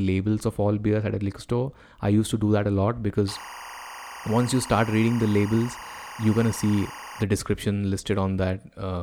labels of all beers at a liquor store. I used to do that a lot because once you start reading the labels, you're gonna see the description listed on that uh,